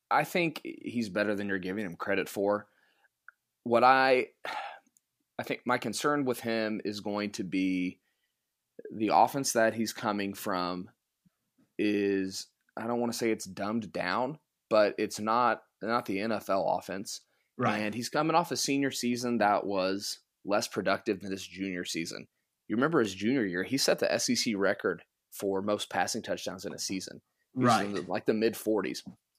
I think he's better than you're giving him credit for. What I I think my concern with him is going to be the offense that he's coming from is I don't want to say it's dumbed down, but it's not not the NFL offense. Right. And he's coming off a senior season that was less productive than his junior season. You remember his junior year, he set the SEC record for most passing touchdowns in a season right. The, like the mid 40s.